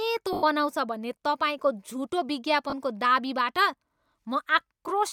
सेतो बनाउँछ भन्ने तपाईँको झुटो विज्ञापनको दावीबाट म आक्रोशित